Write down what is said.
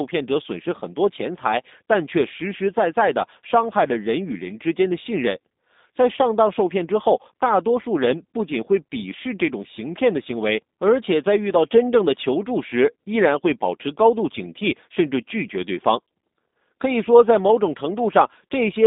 骗者损失很多钱财，但却实实在在的伤害了人与人之间的信任。在上当受骗之后，大多数人不仅会鄙视这种行骗的行为，而且在遇到真正的求助时，依然会保持高度警惕，甚至拒绝对方。可以说，在某种程度上，这些